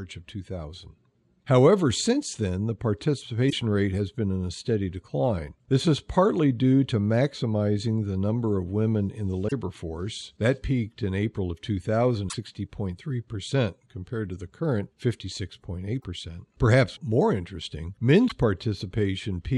of 2000. However, since then, the participation rate has been in a steady decline. This is partly due to maximizing the number of women in the labor force. That peaked in April of 2000 at 60.3% compared to the current 56.8%. Perhaps more interesting, men's participation